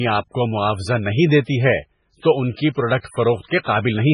آپ کو معاوضہ نہیں دیتی ہے تو ان کی پروڈکٹ فروخت کے قابل نہیں